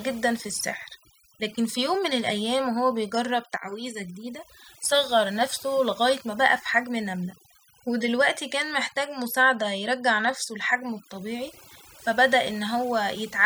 جدا ف السحر ، لكن في يوم من الأيام وهو بيجرب تعويذة جديدة صغر نفسه لغاية ما بقى في حجم نملة ، ودلوقتي كان محتاج مساعدة يرجع نفسه لحجمه الطبيعي فبدأ إن هو يتعلم